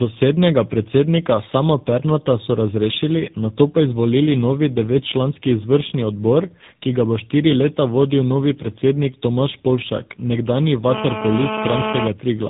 Dosedanjega predsednika Sama Perneta so razrešili, nato pa izvolili novi devetčlanski izvršni odbor, ki ga bo štiri leta vodil novi predsednik Tomaž Polšak, nekdanji vaterpolist kranjskega Triglava.